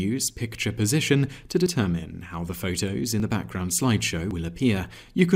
use picture position to determine how the photos in the background slideshow will appear. You can